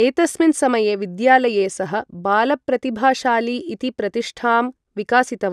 एतस्मिन् समये, विद्यालये, सः बालप्रतिभाशाली इति प्रतिष्ठां विकसितवान्।